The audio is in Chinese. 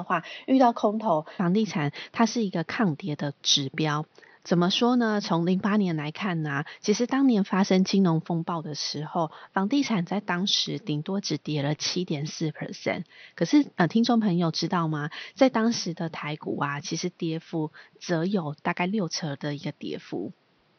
话，遇到空头，房地产它是一个抗跌的指标。怎么说呢？从零八年来看呢，其实当年发生金融风暴的时候，房地产在当时顶多只跌了七点四 percent。可是，呃，听众朋友知道吗？在当时的台股啊，其实跌幅则有大概六成的一个跌幅。